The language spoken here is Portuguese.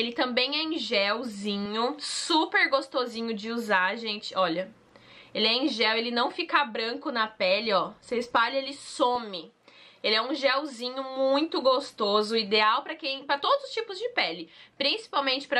Ele também é em gelzinho, super gostosinho de usar, gente. Olha, ele é em gel, ele não fica branco na pele, ó. Você espalha, ele some. Ele é um gelzinho muito gostoso, ideal pra quem, para todos os tipos de pele, principalmente pra